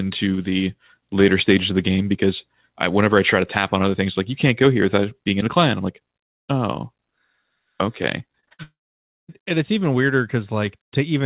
into the later stages of the game. Because I, whenever I try to tap on other things, like you can't go here without being in a clan. I'm like, oh, okay. and and it's even weirder because like to even